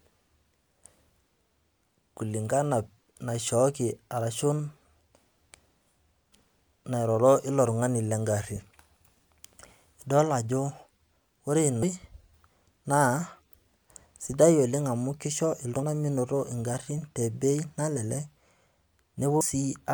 kulingana naishooki arashu nairoro o ilo tung'ani le eng'ari. Idol ajo ore ina naa sidai oleng' amu eisho iltung'ani meinoto ingarin te bei nalelek, nepuonu sii